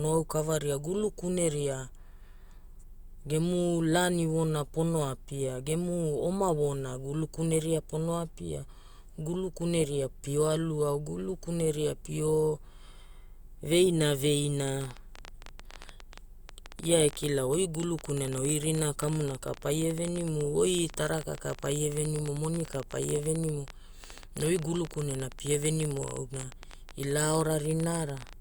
au kavaria, gulu kuneraria gemu laani wa=oona pona apia, gem oma woona gulu kune ria pono apia, gulukune ria pio alu ao, gulu kune ria pio veina veina. Ia ekilao, oi gulu kunera oi riraa kamuna ka paiee venimu, oi taraka ka paiee venimu, oi moni ka paiee venimu. Na oi gulu kunena pia venimu auna ila aora rinaara